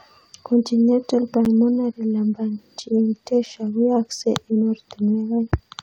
congenital pulmonary lymphangiectasia koyaakse eng' oratinwek aeng'